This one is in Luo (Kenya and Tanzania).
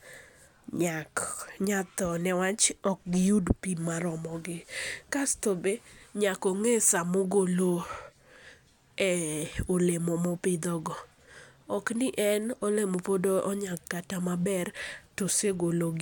nyak. Nyatho newach ok giyud pii maromo gii kasto be nyako ng'e samo golo e olemo mopidho go. Ok ni en olemo pod onyak kata maber tosegolo